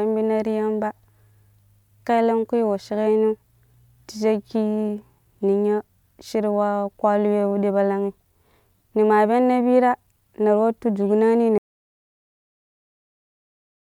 pomɓina ti yamba ƙaelenƙui woshi keeno ti shakki ninya shirwa kwalan ya pidi palangi. Ne ma penna pira nen watu jukee no nen